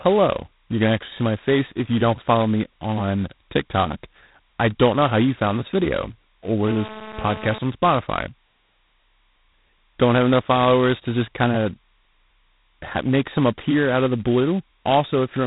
hello. You can actually see my face if you don't follow me on TikTok. I don't know how you found this video or this podcast on Spotify. Don't have enough followers to just kind of ha- make some appear out of the blue. Also, if you're